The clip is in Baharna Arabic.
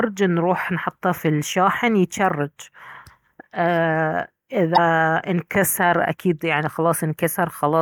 جارج نروح نحطه في الشاحن يجرج ايه إذا انكسر اكيد يعني خلاص انكسر خلاص